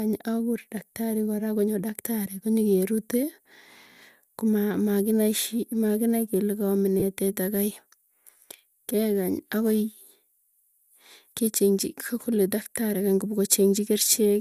akur daktari kora konyo daktari konyerruti, koma makinai shi makinai kele kaame nee teta kai. Kekany akoi kechwengchi kole daktari, kany kopokochengchi kericheki